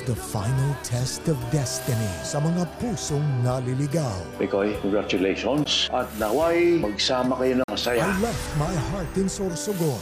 the final test of destiny sa mga pusong naliligaw. Ikoy, congratulations at naway magsama kayo na masaya. I left my heart in Sorsogon,